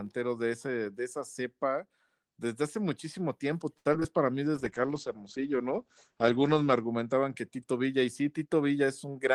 delantero de, ese, de esa cepa desde hace muchísimo tiempo, tal vez para mí desde Carlos Hermosillo, ¿no? Algunos me argumentaban que Tito Villa, y sí, Tito Villa es un